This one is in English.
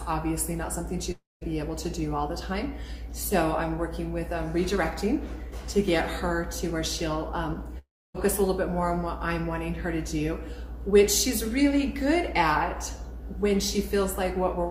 obviously not something she's be able to do all the time. So I'm working with um, redirecting to get her to where she'll um, focus a little bit more on what I'm wanting her to do, which she's really good at when she feels like what we're